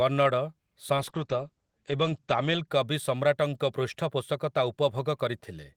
କନ୍ନଡ, ସଂସ୍କୃତ ଏବଂ ତାମିଲ କବି ସମ୍ରାଟଙ୍କ ପୃଷ୍ଠପୋଷକତା ଉପଭୋଗ କରିଥିଲେ,